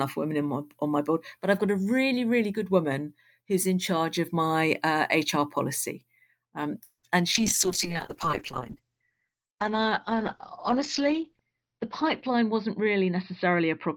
enough women my, on my board, but I've got a really really good woman who's in charge of my uh, HR policy, um, and she's sorting out the pipeline and I and honestly, the pipeline wasn't really necessarily a problem